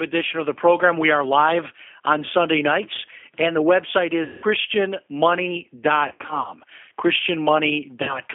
edition of the program. We are live on Sunday nights, and the website is christianmoney.com. christianmoney.com.